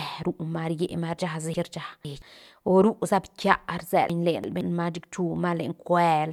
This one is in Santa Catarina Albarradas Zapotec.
ru manga rié manga rsha seit rsha o ru sa ptia rselbeñ len manga chic chu manga len cuel